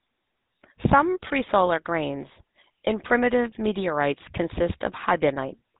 Some presolar grains in primitive meteorites consist of hibonite.